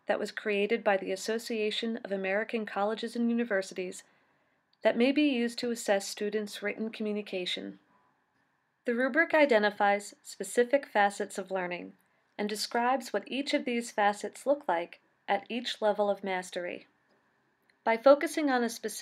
that was created by the Association of American Colleges and Universities that may be used to assess students' written communication. The rubric identifies specific facets of learning, and describes what each of these facets look like at each level of mastery. By focusing on a specific